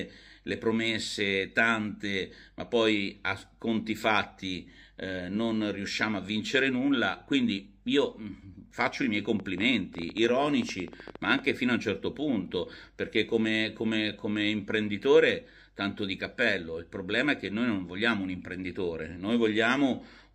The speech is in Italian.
le promesse tante, ma poi a conti fatti eh, non riusciamo a vincere nulla, quindi io mm, faccio i miei complimenti, ironici, ma anche fino a un certo punto, perché come, come, come, imprenditore tanto di cappello, il problema è che noi non vogliamo un imprenditore, noi vogliamo